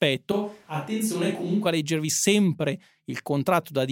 aspetto, attenzione comunque a leggervi sempre il contratto da